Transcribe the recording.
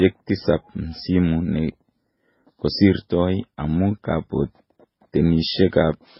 tisab msimu ne kosirtoi amu kabotenisietab